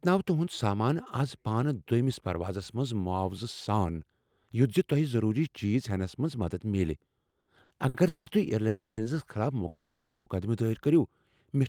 واتناوٕ تہنٛد سامانہٕ از پانہٕ دوٚیمس پروازس منز معاوضہٕ سان یتھ زِ تۄہہ ضروری چیز ہینَس منٛز مدد میلہ اگر تہۍ اییر لاینز خلاف مقدمہٕ دٲیر کٔرو، مےٚ